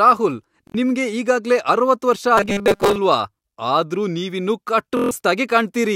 ರಾಹುಲ್, ನಿಮ್ಗೆ ಈಗಾಗ್ಲೇ ಅರವತ್ ವರ್ಷ ಆಗಿರ್ಬೇಕು ಅಲ್ವಾ, ಆದ್ರೂ ನೀವಿನ್ನೂ ಕಟ್ಟುಮಸ್ತಾಗಿ ಕಾಣ್ತೀರಿ.